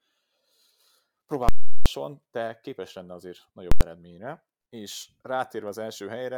próbálkozhasson, de képes lenne azért nagyobb eredményre. És rátérve az első helyre,